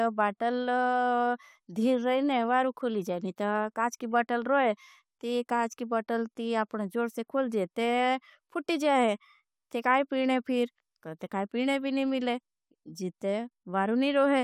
बॉटल धीर रोहे। ने वाला रोहे ती काच की बॉटल रोहे ती काच की बॉटल। ती आपने जोड से खुल जे ती फुटी जे ती काई पीने फिर। ती काई पीने भी ने मिले जी ते वाला ने रोहे